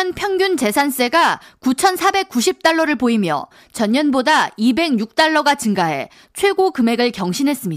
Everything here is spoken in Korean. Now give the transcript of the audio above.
평균 재산세가 9,490달러를 보이며 전년보다 206달러가 증가해 최고 금액을 경신했습니다.